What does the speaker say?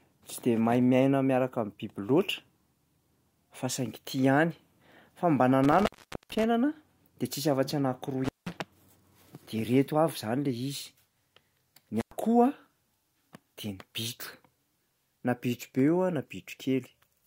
tsy de mahay miaina miaraka am'biby loatra fa saingy tia ihany, fa mba am'fiainana de tsisy afa-tsy anankiroa de ireto avy izany lay izy: ny akoho a de ny bitro, na bitro be io a na bitro kely.